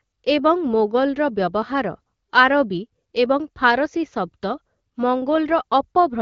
ଏବଂ ମୋଗଲ୍‌ର ବ୍ୟବହାର ଆରବୀ ଏବଂ ଫାରସୀ ଶବ୍ଦ ମଙ୍ଗୋଲ୍‌ର ଅପଭ୍ରଂଶରୁ